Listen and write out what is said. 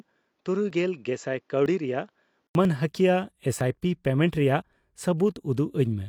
ᱛᱩᱨᱩᱭᱜᱮᱞ ᱜᱮᱥᱟᱭ ᱠᱟᱣᱰᱤ ᱨᱮᱭᱟᱜ ᱢᱟᱹᱱᱦᱟᱹᱠᱤᱭᱟᱹ ᱮᱥᱟᱭᱯᱤ ᱯᱮᱢᱮᱱᱴ ᱨᱮᱭᱟᱜ ᱥᱟᱹᱵᱩᱽᱫ ᱩᱫᱩᱜ ᱟᱹᱧ ᱢᱮ